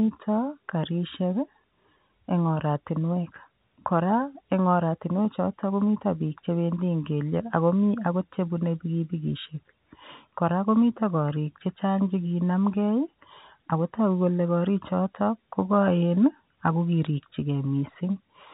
komito karishek eng' oratinwek kora eng' oratinwe choto komito biik chebendi eng' kelyek akomi akot chebunei pikipikishek kora komito korik chechang' chekinamgei akotoku kole korichoto kokoten ako kirikchigei mising'